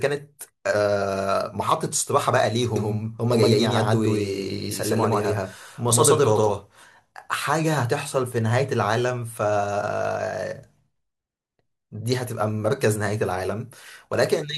كانت آه، محطة استراحة بقى ليهم هم جايين يعدوا ي- يسلموا عليها مصادر طاقة حاجة هتحصل في نهاية العالم ف دي هتبقى مركز نهاية العالم ولكن إن هي